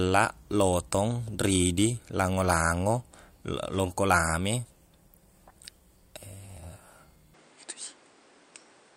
Cellaq lotong ridi lango-lango le- lokko lame ituji